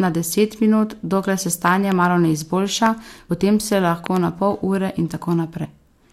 na deset minut, dokler se stanje malo ne izboljša, potem se lahko na pol ure in tako naprej.